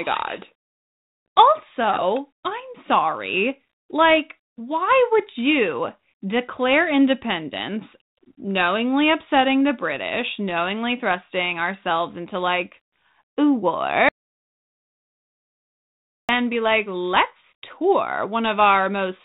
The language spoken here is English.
God. Also, I'm sorry. Like, why would you declare independence, knowingly upsetting the British, knowingly thrusting ourselves into like a war? then be like, let's tour one of our most